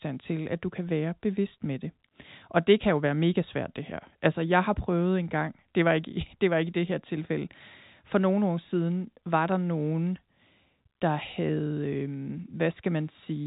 til, at du kan være bevidst med det. Og det kan jo være mega svært det her. Altså jeg har prøvet en gang, det var ikke, det var ikke det her tilfælde, for nogle år siden var der nogen, der havde, øh, hvad skal man sige,